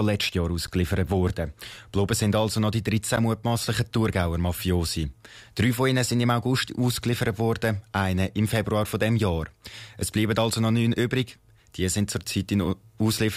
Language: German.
letztes Jahr ausgeliefert worden. Bloben sind also noch die 13 mutmaßlichen Thurgauer Mafiosi. Drei von ihnen sind im August ausgeliefert worden, eine im Februar von dem Jahr. Es bleiben also noch neun übrig. Die sind zurzeit in